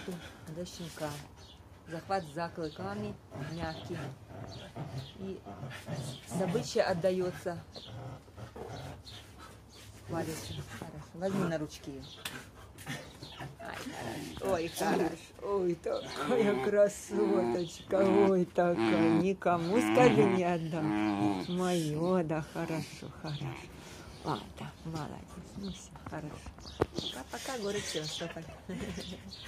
до щенка. Захват за клыками мягкий. И добыча отдается Валюша, хорошо. Возьми на ручки ее. Ой, хорош. Ой, такая красоточка. Ой, такая. Никому скажи не отдам. Мое, да, хорошо, хорошо. А, да, молодец. Ну все, хорошо. Пока-пока, город Севастополь.